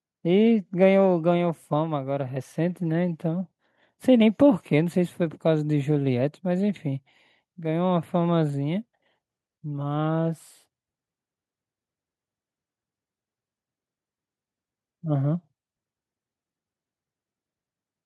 E ganhou, ganhou fama agora recente, né? Então, sei nem porquê, não sei se foi por causa de Juliette, mas enfim, ganhou uma famazinha, mas. Aham.